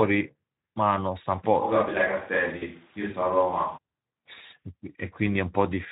fuori mano, sta un po', lui abita a Castelli, io sto a Roma e qui- e quindi è un po'